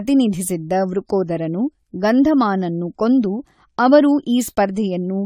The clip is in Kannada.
ಪ್ರತಿನಿಧಿಸಿದ್ದ ವೃಕೋದರನು ಗಂಧಮಾನನ್ನು ಕೊಂದು ಅವರು ಈ ಸ್ಪರ್ಧೆಯನ್ನು